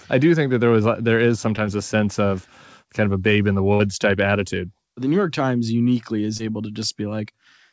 I do think that there was there is sometimes a sense of kind of a babe in the woods type attitude. The New York Times uniquely is able to just be like,